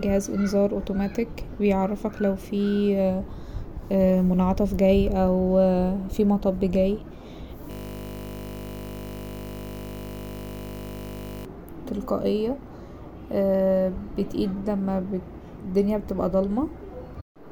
جهاز إنظار أوتوماتيك وبيعرفك لو فيه منعطف جاي أو فيه مطب جاي تلقائية بتقيد لما الدنيا بتبقى ضلمة